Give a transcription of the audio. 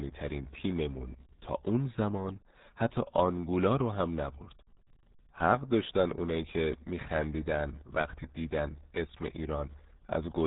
ترین تیممون تا اون زمان حتی آنگولا رو هم نبرد. حق داشتن اونایی که میخندیدن وقتی دیدن اسم ایران از